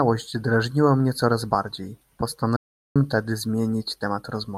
drażniła mnie coraz bardziej, postanowiłem tedy zmienić temat rozmowy."